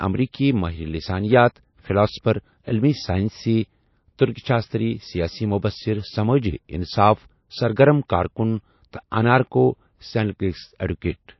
امریکی ماہر لسانیات، فِلاسفَر، علمی ساینٔسی، ترکشاستری، سیاسی مبصر، سَمٲجی انصاف سرگرم کار کُن، تہٕ انارکو سیندکلسٹ ایڈووکیٹ۔